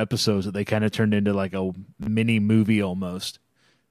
episodes that they kind of turned into like a mini movie almost?